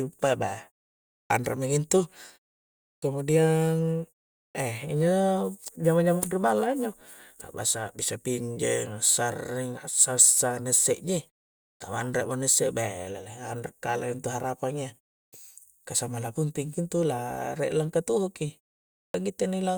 uppa iay beh panrak maki intu kemudiang injo jama-jamang ri balla a injo akbangsa akbissa pinjeng, assaring, assassa, na isse ji, samang anre mo na isse belele anre kale ntu harapang iya ka samang la buntingki intu la riek langkatuho ki kan gitte inni la